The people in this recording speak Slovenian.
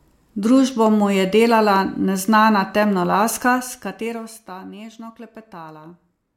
Družbo mu je delala neznana temnolaska, s katero sta nežno klepetala.